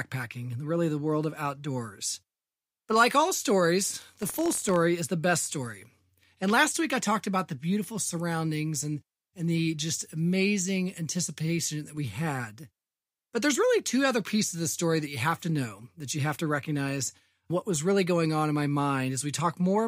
backpacking and really the world of outdoors. But like all stories, the full story is the best story. And last week I talked about the beautiful surroundings and, and the just amazing anticipation that we had. But there's really two other pieces of the story that you have to know, that you have to recognize what was really going on in my mind as we talk more